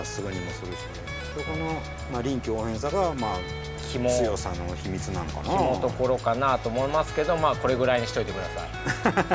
っすぐにもするしねそこの、まあ、臨機応変さがまあ強さの秘密なのかな紐ところかなと思いますけどまあこれぐらいにしといてください